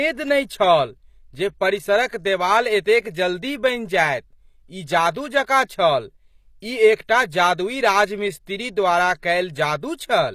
नहि छल जे परिसरक देवाल एतेक जल्दी बनि जायत, ई जादू जकाँ छल ! ई एकटा जादुई राजमिस्त्री द्वारा कयल जादू छल